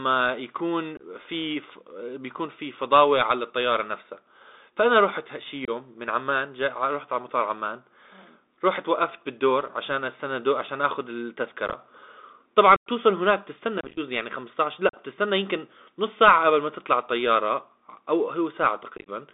لما يكون في ف... بيكون في فضاوه على الطياره نفسها فانا رحت شي يوم من عمان جا... رحت على مطار عمان رحت وقفت بالدور عشان استنى دو عشان اخذ التذكره طبعا بتوصل هناك بتستنى بجوز يعني 15 لا بتستنى يمكن نص ساعه قبل ما تطلع الطياره او هو ساعه تقريبا